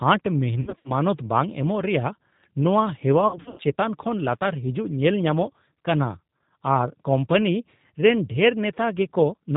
ᱟᱸᱴ ᱢᱤᱱᱦᱟᱹᱛ ᱢᱟᱱᱟᱛᱟᱣ ᱵᱟᱝ ᱮᱢᱚᱜ ᱨᱮᱭᱟᱜ ᱱᱚᱶᱟ ᱦᱮᱣᱟᱣ ᱫᱚ ᱪᱮᱛᱟᱱ ᱠᱷᱚᱱ ᱞᱟᱛᱟᱨ ᱦᱤᱡᱩᱜ ᱧᱮᱞ ᱧᱟᱢᱚᱜ ᱠᱟᱱᱟ ᱟᱨ ᱠᱳᱢᱯᱟᱱᱤ ᱨᱮᱱ ᱰᱷᱮᱨ ᱱᱮᱛᱟ ᱜᱮᱠᱚ